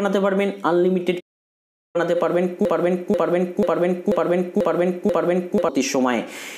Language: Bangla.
বানাতে পারবেন আনলিমিটেড বানাতে পারবেন পরবর্তী সময়ে